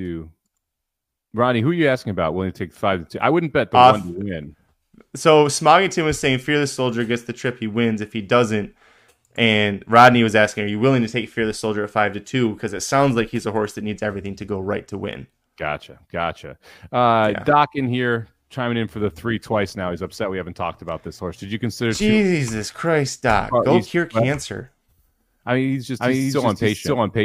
do. Ronnie, who are you asking about? Willing to take five to two? I wouldn't bet the uh, one to win. So Smoggington was saying Fearless Soldier gets the trip, he wins. If he doesn't, and Rodney was asking, are you willing to take Fearless Soldier at five to two? Because it sounds like he's a horse that needs everything to go right to win. Gotcha, gotcha. Uh, yeah. Doc in here chiming in for the three twice now. He's upset we haven't talked about this horse. Did you consider? Jesus two- Christ, Doc, go cure cancer. I mean, he's just he's so impatient.